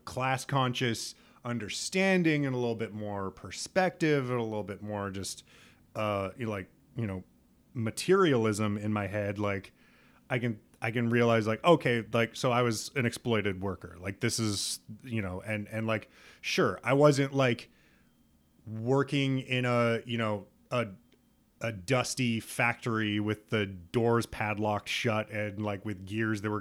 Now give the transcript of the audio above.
class conscious understanding and a little bit more perspective and a little bit more just uh, like you know materialism in my head like i can i can realize like okay like so i was an exploited worker like this is you know and and like sure i wasn't like working in a you know a a dusty factory with the doors padlocked shut and like with gears that were